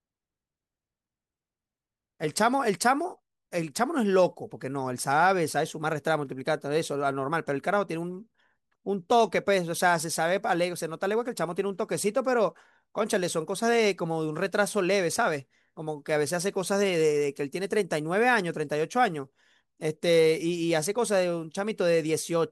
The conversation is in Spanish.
El chamo, el chamo, el chamo no es loco, porque no, él sabe, sabe sumar, restar, multiplicar, todo eso, lo normal, pero el carajo tiene un, un toque, pues, o sea, se sabe, a le- se nota legua que el chamo tiene un toquecito, pero, cónchale, son cosas de como de un retraso leve, ¿sabes? Como que a veces hace cosas de, de- de que él tiene 39 años, 38 años, este, y, y hace cosas de un chamito de dieciocho